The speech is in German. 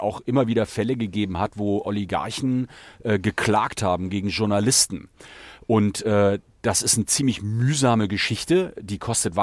auch immer wieder Fälle gegeben hat, wo Oligarchen äh, geklagt haben gegen Journalisten. Und äh, das ist eine ziemlich mühsame Geschichte, die kostet